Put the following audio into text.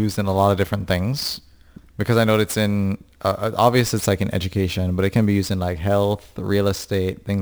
used in a lot of different things because I know it's in uh, uh obvious it's like in education, but it can be used in like health, real estate, things